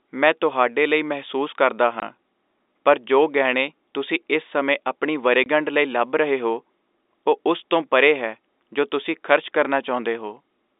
ਮੈਂ ਤੁਹਾਡੇ ਲਈ ਮਹਿਸੂਸ ਕਰਦਾ ਹਾਂ, ਪਰ ਜੋ ਗਹਿਣੇ ਤੁਸੀਂ ਇਸ ਸਮੇਂ ਆਪਣੀ ਵਰ੍ਹੇਗੰਢ ਲਈ ਲੱਭ ਰਹੇ ਹੋ, ਉਹ ਉਸ ਤੋਂ ਪਰੇ ਹੈ ਜੋ ਤੁਸੀਂ ਖ਼ਰਚ ਕਰਨਾ ਚਾਹੁੰਦੇ ਹੋ।